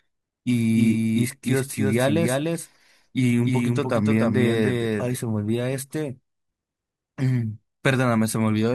y isquiotibiales. Y un poquito también de, de- ay, se me olvida este. Mm, Perdóname, se me olvidó